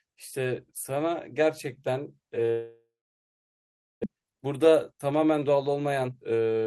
işte sana gerçekten e, Burada tamamen doğal olmayan e,